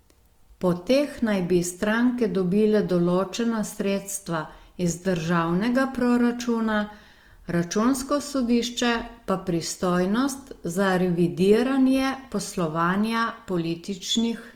Po teh naj bi stranke dobile določena sredstva iz državnega proračuna, računsko sodišče pa pristojnost za revidiranje poslovanja političnih